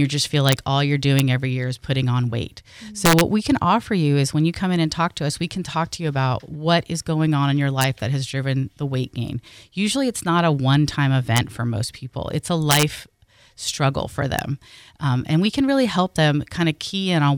you just feel like all you're doing every year is putting on weight. Mm-hmm. So, what we can offer you is when you come in and talk to us, we can talk to you about what is going on in your life that has driven the weight gain. Usually, it's not a one time event for most people, it's a life struggle for them. Um, and we can really help them kind of key in on